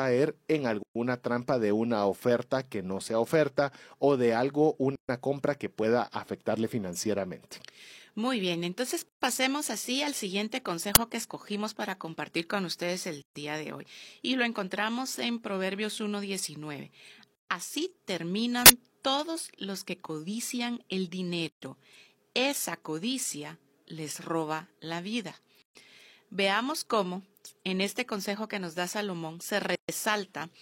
caer en alguna trampa de una oferta que no sea oferta o de algo, una compra que pueda afectarle financieramente. Muy bien, entonces pasemos así al siguiente consejo que escogimos para compartir con ustedes el día de hoy. Y lo encontramos en Proverbios 1.19. Así terminan todos los que codician el dinero. Esa codicia les roba la vida. Veamos cómo en este consejo que nos da Salomón se resalta